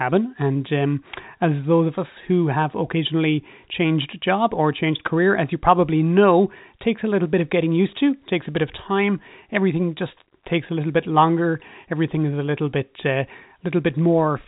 cabin, and um, as those of us who have occasionally changed job or changed career, as you probably know, takes a little bit of getting used to, takes a bit of time, everything just takes a little bit longer, everything is a little bit. Uh, little bit more